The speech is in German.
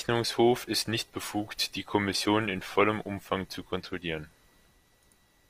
Rechnungshof ist nicht befugt, die Kommission in vollem Umfang zu kontrollieren.